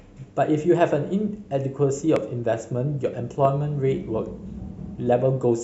but if you have an inadequacy of investment your unemployment were level goes